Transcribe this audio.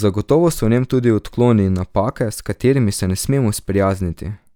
Zagotovo so v njem tudi odkloni in napake, s katerimi se ne smemo sprijazniti.